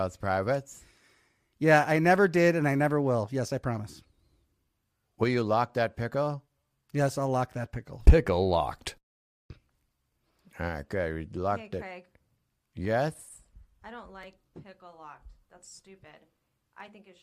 girls' privates? Yeah, I never did, and I never will. Yes, I promise. Will you lock that pickle? Yes, I'll lock that pickle. Pickle locked. All right, good. We locked it. Craig. Yes. I don't like pickle locked. That's stupid. I think it